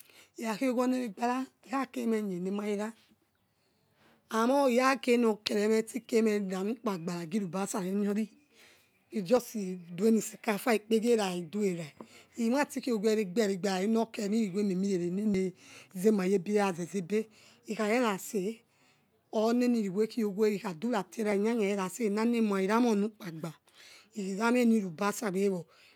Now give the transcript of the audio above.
ikhakho gwo onelegbiala ikhakheme kyena male la, omohi khagenokeleme itsi kelemoh wola alubasa lagu ukpakpa yono omhie e just juo ni sikafa ikpekhelawo idula yerai, ilatikhogwe elegbiah elegbiahi lalinokelemeh nilikho namiemelele nana zema yebilayaze zabeh ikharolase or nani ilukho ekhogwe ikha dulafe erai nyan nyan lelase inanama elamonu ukpakpa elamienulubasa gbewor